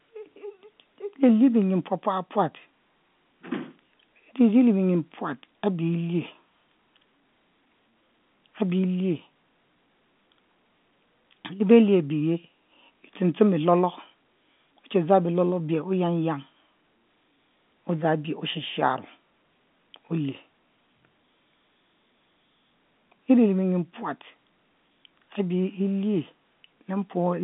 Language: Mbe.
E' lielie biyin pua pua puat iri iri le biyin puat abi lee le belie abiye e etem etem e lolo oche dzang bilol abie oyang yang odzang bi oshisharo olie iri le bieyin puat abi e'lie le mpuo